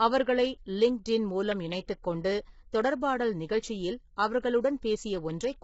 அவர்களை லிங்க்டின் மூலம் இணைத்துக் கொண்டு, தொடர்பாடல் நிகழ்ச்சியில் அவர்களுடன் பேசிய ஒன்றைக்